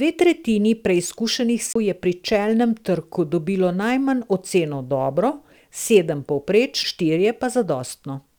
Dve tretjini preizkušenih je pri čelnem trku dobilo najmanj oceno dobro, sedem povprečno, štirje pa zadostno.